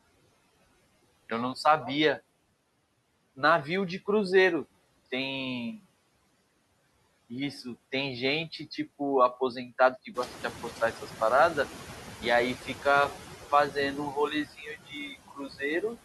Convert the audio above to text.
Eu não sabia. navio de cruzeiro. Tem isso, tem gente tipo aposentado que gosta de apostar essas paradas e aí fica fazendo um rolezinho de cruzeiro